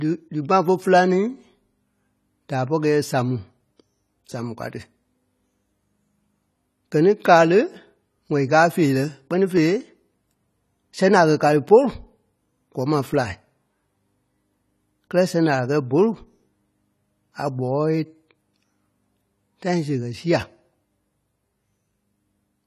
dí- dí maa fé féla ní da a pɔ̂ri kɛ̂i yɛ̂ɛ Samu, Samu ká tí. Gɛ̀ ní kàli ŋwɛ̂i káa feerɛ, kpɛ́ni fêi, sɛŋ da a kɛ̀ kàli pôlu gɔ́ɔ ma félai, kɛ́lɛ sɛŋ da a wàla kɛ́ bôlu, a gbɔ́ɔi tãi siɣe gɛ́ sía.